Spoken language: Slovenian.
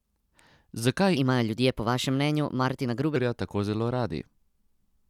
Zakaj imajo ljudje po vašem mnenju Martina Gruberja tako zelo radi?